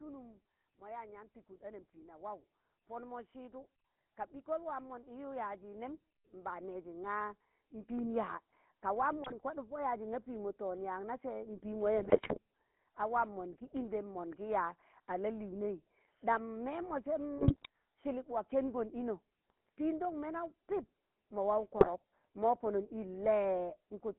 tụlụm mọya nyaan tụịkụd anambẹẹna wawu pon mọ sịịdu,̣ ka ɓịkol wam mon iwu yaajị nẹm ngaa pịm yaa, ka wam mọn kwadụk po yaajị nga pimo to nyaag nẹse npịm waya na sụ, a wam mọngị indem mọngị yaa a lalịịnẹị ɗam mẹmọ jẹm sịlịp wa kẹngon ịnọ pịndọn menau pịp mo wau kọrọk mọ ponụm n in lẹ n kọtụm